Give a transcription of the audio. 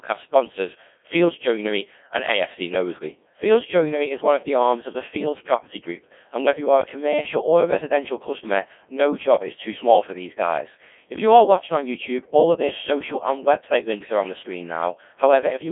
podcast sponsors, Fields Joinery and AFC Knowsley. Fields Joinery is one of the arms of the Fields Property Group, and whether you are a commercial or a residential customer, no job is too small for these guys. If you are watching on YouTube, all of their social and website links are on the screen now. However, if you